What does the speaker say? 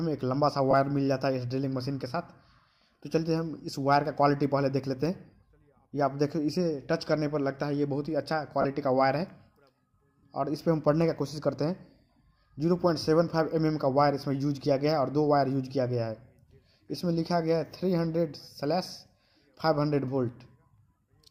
हमें एक लंबा सा वायर मिल जाता है इस ड्रिलिंग मशीन के साथ तो चलते हम इस वायर का क्वालिटी पहले देख लेते हैं ये आप देखो इसे टच करने पर लगता है ये बहुत ही अच्छा क्वालिटी का वायर है और इस पर हम पढ़ने का कोशिश करते हैं zero point seven five M M का वायर इसमें यूज किया गया है और दो वायर यूज किया गया है इसमें लिखा गया है three hundred slash five hundred volt